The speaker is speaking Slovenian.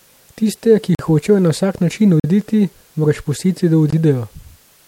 Tiste, ki hočejo na vsak način oditi, moraš pustiti, da odidejo.